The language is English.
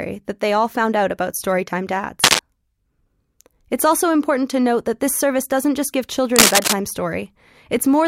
that they all found out about Storytime Dads. It's also important to note that this service doesn't just give children a bedtime story, it's more